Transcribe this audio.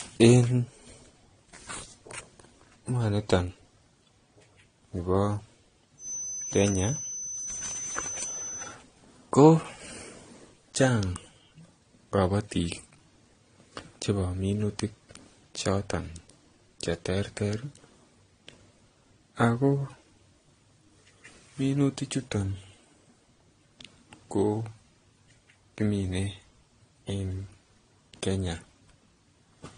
En emonito bo Kenya kochang kabatik chebo minutik choton Che terter ago minutichuton ko kimine en Kenya